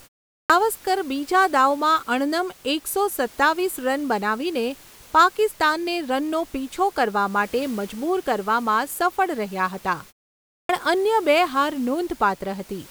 ગાવસ્કર બીજા દાવમાં અણનમ એકસો સત્તાવીસ રન બનાવીને પાકિસ્તાનને રનનો પીછો કરવા માટે મજબૂર કરવામાં સફળ રહ્યા હતા પણ અન્ય બે હાર નોંધપાત્ર હતી,